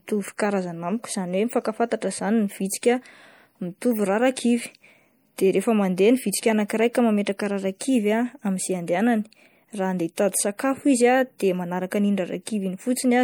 mitovy karazana amiko izany hoe mifankafantatra izany ny vitsika mitovy rarakivy, de rehefa mandeha ny vitsika anankiray ka mametraka rarakivy ah amin'izay andehanany, raha andeha hitady sakafo izy de manaraka iny rarakivy iny fotsiny ah